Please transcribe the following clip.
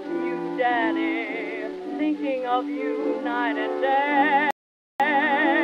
of you night and day.